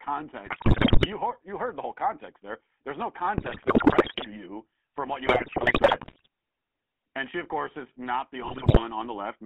context or whatever, but you, ho- you heard the whole context there. There's no context that will rescue you from what you actually said. And she, of course, is not the only one on the left